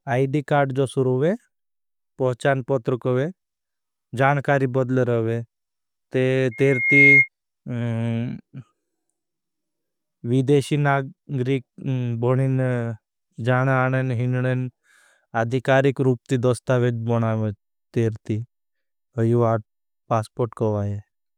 ID card जो शुरूवे, पहुछान पत्र कोवे। जानकारी बदल रवे तेर ती वीदेशी नागरिक बोनें, जाना आनें। हिननें, अधिकारिक रूपती दोस्ता वेज़ बोना, तेर ती यूआट पास्पोट कोवा है।